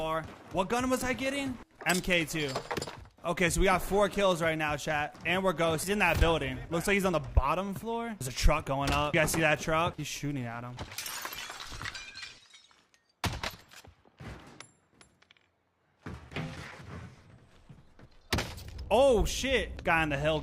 far. What gun was I getting? MK2. Okay, so we got four kills right now, chat. And we're ghosted. in that building. Looks like he's on the bottom floor. There's a truck going up. You guys see that truck? He's shooting at him. Oh, shit. Guy on the hill